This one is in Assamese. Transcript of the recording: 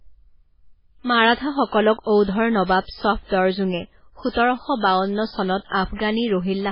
মাৰাঠাসকলক অউধৰ নবাব ছফদৰজুঙে সোতৰ শ বাৱন্ন চনত আফগানী